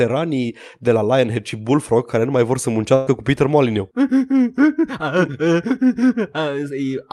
veteranii de la Lionhead și Bullfrog care nu mai vor să muncească cu Peter Molyneux.